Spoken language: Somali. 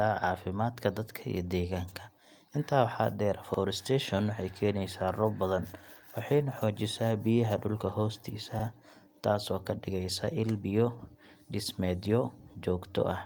caafimaadka dadka iyo deegaanka. Intaa waxaa dheer, afforestation waxay keenaysaa roob badan, waxayna xoojisaa biyaha dhulka hoostiisa, taas oo ka dhigaysa il biyo-dhismeedyo joogto ah.